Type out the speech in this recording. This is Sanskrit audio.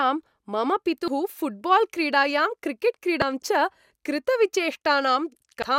मम पितुः फ़ुट्बाल् क्रीडायां, क्रिकेट् क्रीडायां च कृतविचेष्टानां कथां